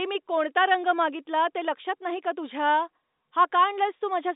मी कोणता रंग मागितला ते लक्षात नाही का तुझ्या? हा का आणलायस तू